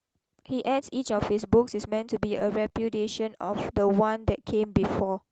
he adds each of his books is meant to be a repudiation of the one that came before